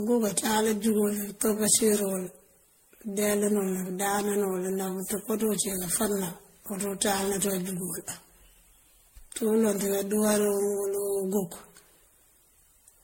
Uguk atáal ajúngëwul ţí pëtopáncíirëwul pëëndeelan uwl, dí pëëndáanan uwul, ná kaţii uncíi káfërëná. Ţul ţiwú ţáalëna ajungëwul. Ţí uloŋ di kándúuwar wul uguk.